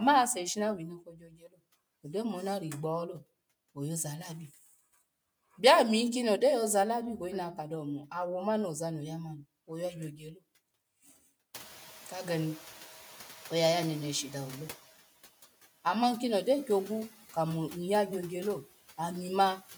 ama se shi shini awine ko gyo gya lo, ogyo mo na rigbo lo oyo zalabi, blaminkono do yo zalabi kweyi na kadawo mo awo ma ozano yama, oya gyo gyalo kageni oya ya neneshi dawo lo, ama kono gyo kyogu kamo nyya gyo gyalo ami na